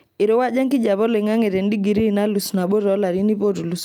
Eirowuaja enkijiepe oloing'ang'e tendigirii nalus nabo toolarin iip ootulusoitie.